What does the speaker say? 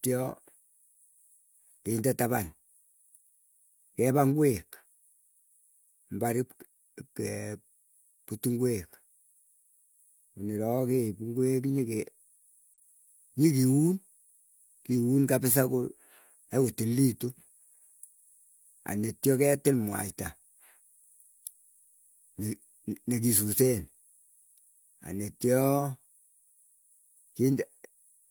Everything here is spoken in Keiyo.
anitwo kinde tapan. Kepa ngwek mbarip ikeput ingwek konek keip ingwek kinyike, nyikiun kiun kabisa ko agoi kotililitu andetyo ketil mwaita nekisusen andityo